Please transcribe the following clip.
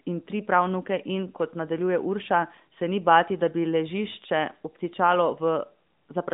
in tri pravnuke in, kot nadaljuje Urša, se ni bati, da bi ležišče obtičalo v